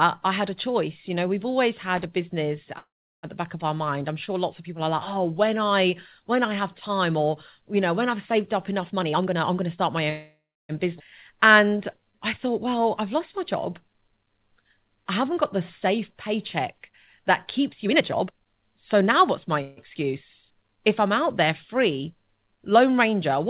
i had a choice you know we've always had a business at the back of our mind i'm sure lots of people are like oh when i when i have time or you know when i've saved up enough money i'm gonna i'm gonna start my own business and i thought well i've lost my job i haven't got the safe paycheck that keeps you in a job. So now what's my excuse? If I'm out there free, Lone Ranger,